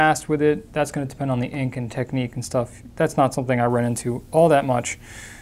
fast with it. That's going to depend on the ink and technique and stuff. That's not something I run into all that much.